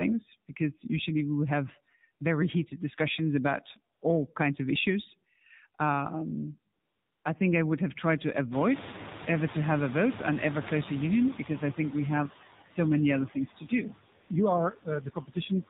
things, because usually we have very heated discussions about all kinds of issues. Um, I think I would have tried to avoid ever to have a vote on ever closer union because I think we have so many other things to do. You are uh, the competition